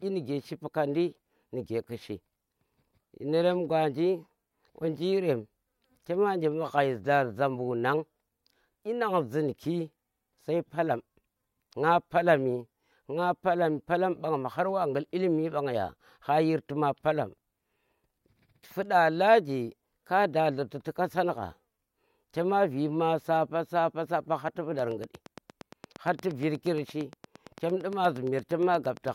inige shipakonadi nike ku shi, zhinerem gwanji wanji rem chema nje mbu̱ ghai Zambuk na, inan zhinki sai palom, nga palomi. nga palam, palam ɓang har wa gil ilimi ɓong ya ha yirti ma palom, fuda laji ka da lluti kasa gha chema vii ma sapa, sapa, sapa har ti fudar gudi, har ti virkir shi chem ɗi ma zhim yari chem gap tik